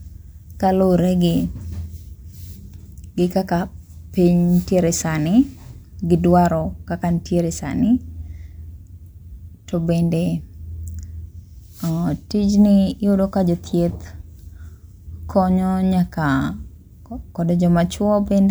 kaluwore gi gi kaka piny nitiere sani gi dwaro kaka nitiere sani to bende tijni iyudo ka jothieth konyo nyaka kod joma chuo bende